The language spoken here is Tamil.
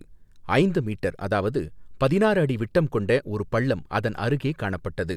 ஐந்து மீட்டர் அதாவது பதினாறு அடி விட்டம் கொண்ட ஒரு பள்ளம் அதன் அருகே காணப்பட்டது.